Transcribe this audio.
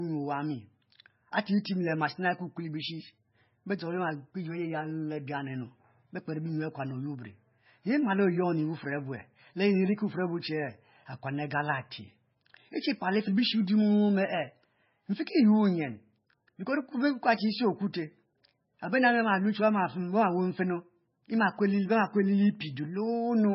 obuami atiye tie mile marcilina eku ku le bishi betor eyeh be ma lape iji be yaliyeyal bian nu belep eriye binyu akuan oyubiri malo oyom wufuor abue, le nyinu iriki wufuor abu che akuan agalatie chi pal ifi le bishi udi omemehee nfi kiyou nyin beri ki ku ka che ighi okute obene ahami be lue be ma weh mmfenu bene kuel le lipi duloo nu